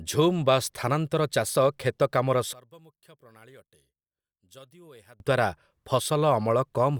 ଝୁମ୍ ବା ସ୍ଥାନାନ୍ତର ଚାଷ କ୍ଷେତକାମର ସର୍ବମୁଖ୍ୟ ପ୍ରଣାଳୀ ଅଟେ, ଯଦିଓ ଏହାଦ୍ଵାରା ଫସଲ ଅମଳ କମ୍